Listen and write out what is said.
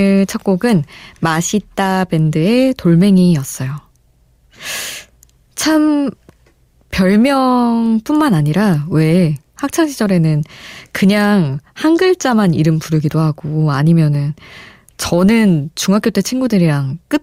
첫 곡은 맛있다 밴드의 돌멩이였어요. 참 별명뿐만 아니라 왜 학창 시절에는 그냥 한 글자만 이름 부르기도 하고 아니면은 저는 중학교 때 친구들이랑